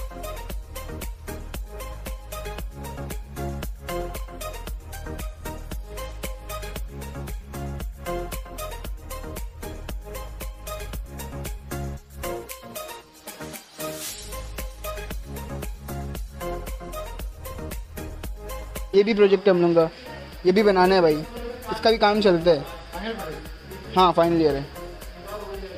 ये भी प्रोजेक्ट है हम लोग का ये भी बनाना है भाई इसका भी काम चलता है हाँ फाइनल ईयर है